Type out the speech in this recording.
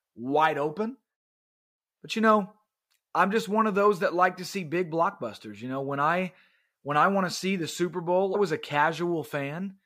wide open. But you know, I'm just one of those that like to see big blockbusters. You know, when I when I want to see the Super Bowl, was a casual fan,